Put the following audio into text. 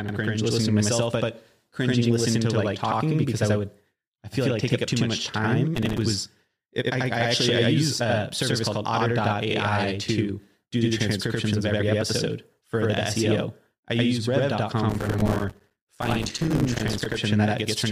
of cringe listening to myself, but cringing listening to like talking because I would I feel like take up too much time, and it was. It, I, I, actually I use a service called Otter.ai to do the transcriptions of every episode for the SEO. I use Rev.com for a more fine tune transcription that gets turned